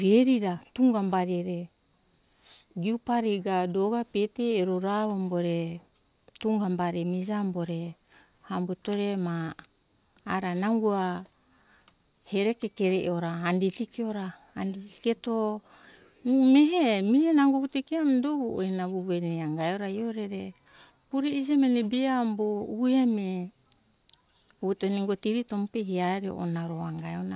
heri ra tunga bari re givu pari ga do ga pete hiro ra avo re tunga bari mihija ambo re pambuto re ma ara nango here ke kio ra e ora hande ke kio ra handeti keto mihe nango ke mo do ehe ue na ue angai ore hio re pure ije meni be ambo ue ne vuto tiri tombu be hio re namo anga